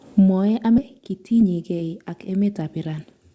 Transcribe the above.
Mwoe Amerika kitinyegei ak emet ap Iran.